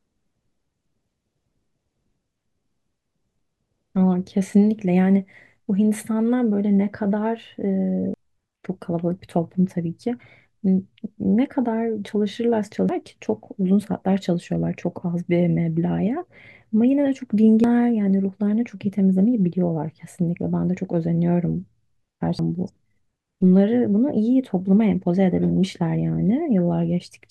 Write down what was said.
Aa, kesinlikle yani bu Hindistanlar böyle ne kadar Çok kalabalık bir toplum tabii ki. N- Ne kadar çalışırlarsa çalışsınlar ki çok uzun saatler çalışıyorlar çok az bir meblağa. Ama yine de çok dinginler yani ruhlarını çok iyi temizlemeyi biliyorlar kesinlikle. Ben de çok özeniyorum gerçekten bu. Bunları bunu iyi topluma empoze edebilmişler yani yıllar geçtikçe